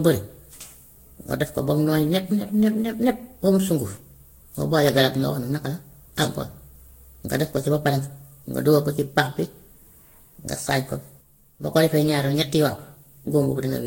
bari nga def ko b mu nooy nepp nepp nepp nepp ba mu sunguf nga boole garab gi wax nii naka la alkol, nga def ko si ba pare nga dugal ko si pax bi nga saañ ko. Boo ko defee ñaari yoon ñetti yoon góom bi dina